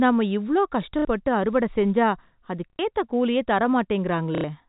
நம்ம இவளோ கஷ்டப்பட்டு அறுவடை செஞ்சா அதுக்கேத்த கூலியே தரமாட்டிங்கறாங்களே